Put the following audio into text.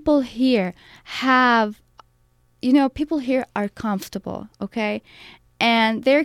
people here have you know, people here are comfortable, okay? And they're